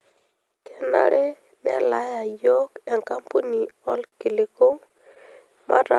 Kenare nelaaya yiok enkampuni oolkiliku